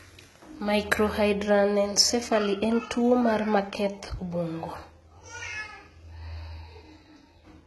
Microhydranencephaly en tuwo mar maketh obwongo.